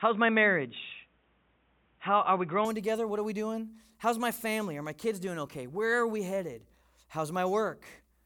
How's my marriage? How are we growing together? What are we doing? How's my family? Are my kids doing okay? Where are we headed? How's my work?